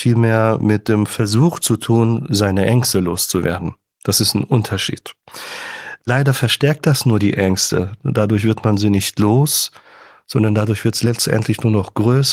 vielmehr mit dem Versuch zu tun, seine Ängste loszuwerden. Das ist ein Unterschied. Leider verstärkt das nur die Ängste. Dadurch wird man sie nicht los, sondern dadurch wird es letztendlich nur noch größer,